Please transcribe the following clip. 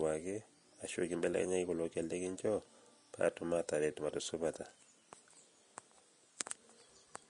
aitoduaki ashu kimbelekenyaki kulo kiek likinchoo paa atum aatareto arashu pata.